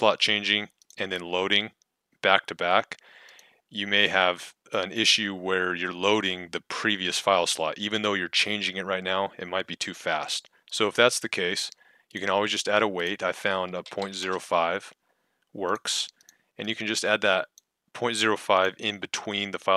slot changing and then loading back to back, you may have an issue where you're loading the previous file slot. Even though you're changing it right now, it might be too fast. So if that's the case, you can always just add a wait. I found a 0.05 works, and you can just add that 0.05 in between the file